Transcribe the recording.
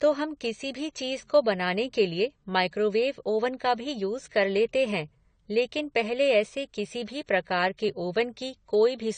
तो हम किसी भी चीज़ को बनाने के लिए माइक्रोवेव ओवन का भी यूज़ कर लेते हैं लेकिन पहले ऐसे किसी भी प्रकार के ओवन की कोई भी